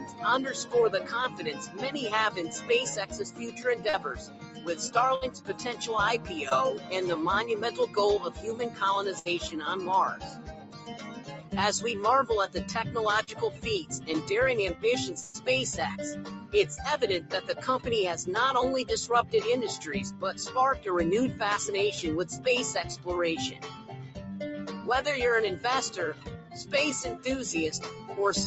underscore the confidence many have in SpaceX's future endeavors, with Starlink's potential IPO and the monumental goal of human colonization on Mars. As we marvel at the technological feats and daring ambitions of SpaceX, it's evident that the company has not only disrupted industries but sparked a renewed fascination with space exploration. Whether you're an investor, space enthusiast, or